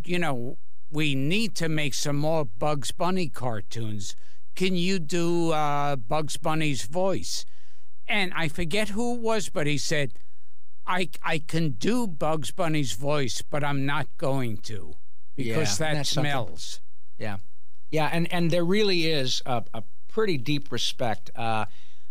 you know, we need to make some more Bugs Bunny cartoons. Can you do uh, Bugs Bunny's voice? And I forget who it was, but he said, I I can do Bugs Bunny's voice, but I'm not going to because yeah, that smells. Something. Yeah, yeah, and and there really is a, a pretty deep respect. Uh,